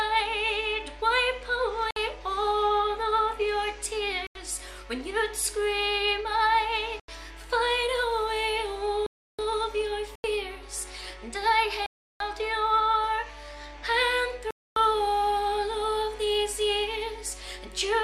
I'd wipe away all of your tears. When you'd scream.